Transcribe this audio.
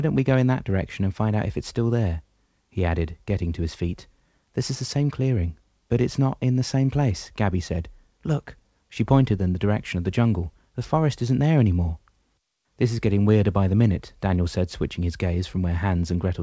don't we go in that direction and find out if it's still there? he added, getting to his feet. This is the same clearing, but it's not in the same place, Gabby said. Look. She pointed in the direction of the jungle. The forest isn't there anymore. This is getting weirder by the minute, Daniel said, switching his gaze from where Hans and Gretel's